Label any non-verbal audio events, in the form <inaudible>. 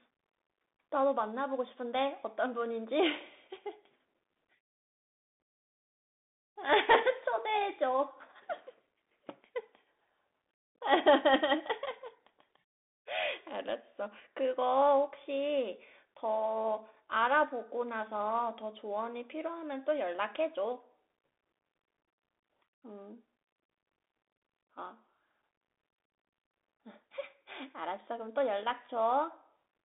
나도 만나보고 싶은데 어떤 분인지 <laughs> 초대해줘. 알았어. 그거 혹시 더 알아보고 나서 더 조언이 필요하면 또 연락해줘. 응. 아. 알았어. 그럼 또 연락 줘.